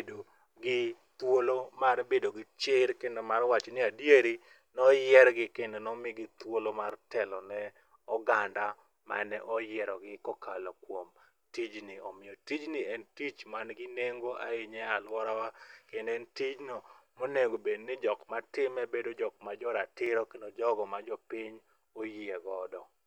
bedo gi thuolo mar bedo gi chir kendo mar wacho ni adieri, noyiergi kendo nomigi thuolo mar telo ne oganda mane oyierogi, kokalo kuom tijni, omiyo tijni en tich manigi nengo ahinya e alworawa kendo en tijno monego obedni jok matime bedo jok ma joratiro kendo jogo ma jopiny oyie godo.